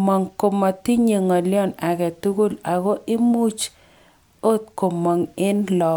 komong' komotinye ng'oyon agetukul oko imuch ot komong' en